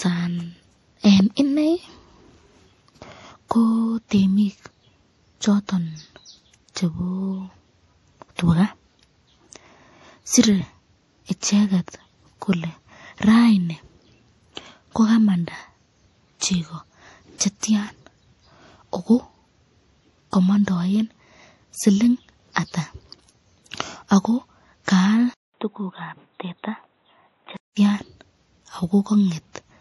saan en inei ko temik choton chebo tuga sire icheget kole raini kogamanda chego che tyan ago komondoen siling ata ago kaal tuguk ab teta che tyan ago kong'et che tyan?